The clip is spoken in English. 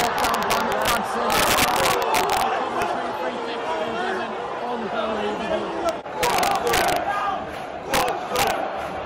brought down by McFadzean.